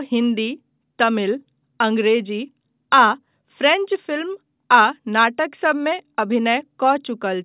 हिन्दी, तमिल, अंग्रेजी, आ French film आ नाटकसभमे अभिनय कऽ चुकल